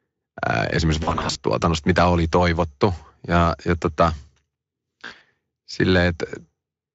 Ää, äh, esimerkiksi vanhasta tuotannosta, mitä oli toivottu. Ja, ja tota, silleen, että